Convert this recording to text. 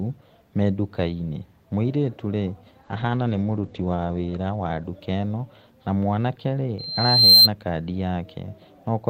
me nduka-inĩ. Mũirĩtu rĩ, ahana nĩ mũruti wa wĩra wa nduka ĩno na mwanake-rĩ araheana kandi yake no ũkore